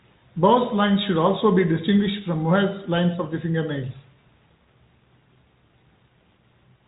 Beau's lines should also be distinguished from Muehrcke's lines of the fingernails.